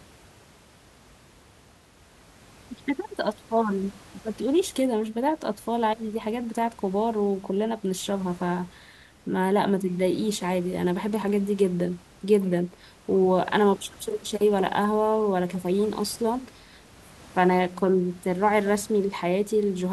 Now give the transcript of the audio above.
بتاعت أطفال ما تقوليش كده مش بتاعت أطفال عادي دي حاجات بتاعت كبار وكلنا بنشربها ف ما لا ما تتضايقيش عادي أنا بحب الحاجات دي جدا جدا وأنا ما بشربش لا شاي ولا قهوة ولا كافيين أصلا فأنا كنت الراعي الرسمي لحياتي الجهينة